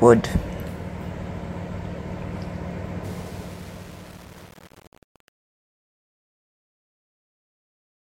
wood. There you have two